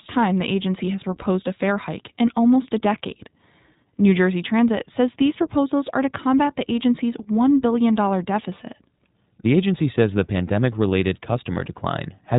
time the agency has proposed a fare hike in almost a decade. New Jersey Transit says these proposals are to combat the agency's $1 billion deficit. The agency says the pandemic related customer decline has